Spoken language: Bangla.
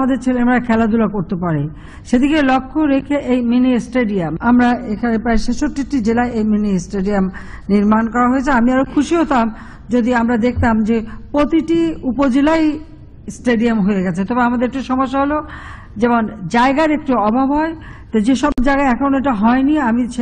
আমাদের ছেলেমেয়েরা খেলাধুলা করতে পারে সেদিকে লক্ষ্য রেখে এই মিনি স্টেডিয়াম আমরা এখানে প্রায় ছেষট্টি জেলায় এই মিনি স্টেডিয়াম নির্মাণ করা হয়েছে আমি আরো খুশি হতাম যদি আমরা দেখতাম যে প্রতিটি উপজেলায় স্টেডিয়াম হয়ে গেছে তবে আমাদের একটু সমস্যা হলো যেমন জায়গার একটু অভাব হয় তো যেসব জায়গায় এখন এটা হয়নি আমি